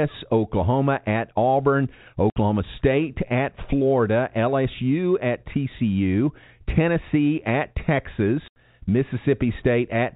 Miss, Oklahoma at Auburn, Oklahoma State at Florida, LSU at TCU, Tennessee at Texas, Mississippi State at